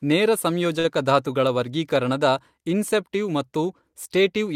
ನೇರ ಸಂಯೋಜಕ ಧಾತುಗಳ ವರ್ಗೀಕರಣದ ಇನ್ಸೆಪ್ಟಿವ್ ಮತ್ತು ಸ್ಟೇಟಿವ್ಎಂಬ